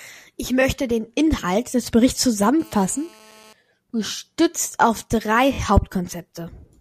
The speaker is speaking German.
Ich möchte den Inhalt des Berichts zusammenfassen, gestützt auf drei Hauptkonzepte.